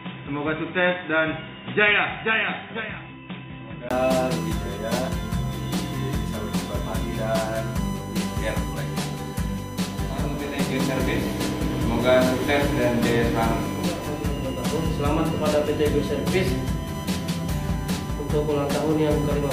semoga sukses dan jaya, jaya, jaya. Semoga Field Service. Semoga sukses dan jaya selalu. Selamat kepada PT Field Service untuk ulang tahun yang